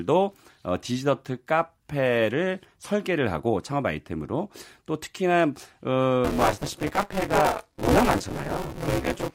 어, 디저트 카페를 설계를 하고 창업 아이템으로 또 특히나 어, 뭐 아시다시피 카페가 워낙 많잖아요. 네. 그러니까 조금